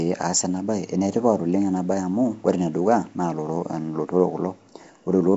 aas enabaye? Enetipat oleng' amu ore enedukuya naa lotoro kulo, ore